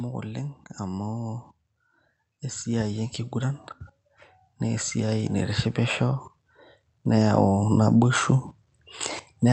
oleng',amu esiai enkiguran, nesiai naitishipisho, neyau naboisho, neyau